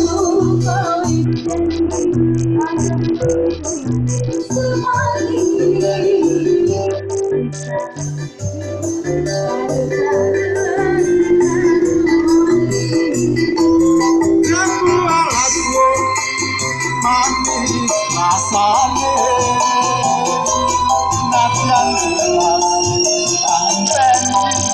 rasane nadyan jelas anteni